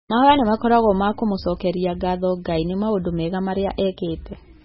Mahoya nĩmakoragwo ma kũmũcokeria ngatho Ngai nĩ maũndũ mega marĩa ekĩte